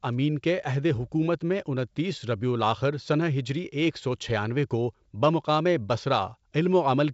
امین کے عہدِ حکومت میں انتیس ربیع الآخر سنہ ہجری ایک سو چھیانوے کو بمقامِ بصرہ علم وعمل